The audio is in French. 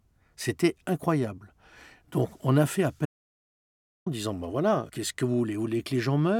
C'était incroyable. Donc on a fait appel en disant, ben voilà, qu'est-ce que vous voulez Vous voulez que les gens meurent